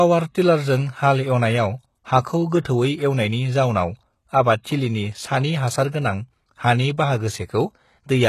power टिलारजों हाल एवनायाव हाखौ गोथौयै एवनायनि जाउनाव आबाद थिलिनि सानि हासार गोनां हानि बाहागोसेखौ दैआ